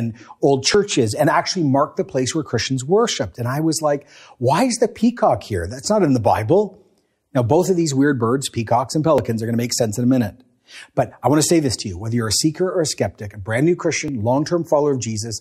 in old churches and actually marked the place where Christians worshiped. And I was like, why is the peacock here? That's not in the Bible. Now, both of these weird birds, peacocks and pelicans, are going to make sense in a minute. But I want to say this to you whether you're a seeker or a skeptic, a brand new Christian, long term follower of Jesus,